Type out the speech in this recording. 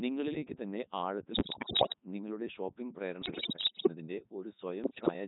നിങ്ങളിലേക്ക് തന്നെ ആഴത്തിൽ നോക്കുക, നിങ്ങളുടെ ഷോപ്പിംഗ് പ്രേരണകളെ നയിക്കുന്നതിന്റെ ഒരു സ്വയം